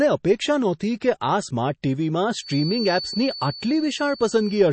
અપેક્ષા નહોતી કે આ સ્માર્ટ ટીવીમાં સ્ટ્રીમિંગ એપ્સની આટલી વિશાળ પસંદગી